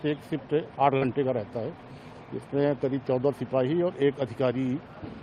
प्रत्येक शिफ्ट आठ घंटे का रहता है इसमें करीब चौदह सिपाही और एक अधिकारी